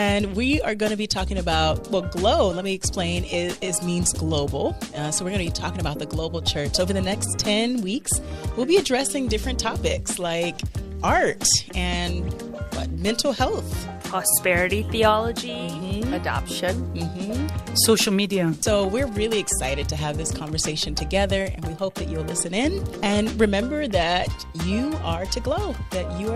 And we are going to be talking about, well, Glo, let me explain, is, is means global. Uh, so we're going to be talking about the global church. Over the next 10 weeks, we'll be addressing different topics like art and mental health, prosperity theology, mm-hmm. adoption, mm-hmm. social media. So we're really excited to have this conversation together, and we hope that you'll listen in. And remember that you are to glow, that you are